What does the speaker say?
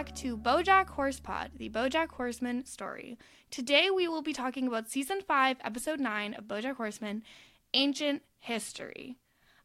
to Bojack Horsepod, the Bojack Horseman story. Today, we will be talking about Season 5, Episode 9 of Bojack Horseman Ancient History.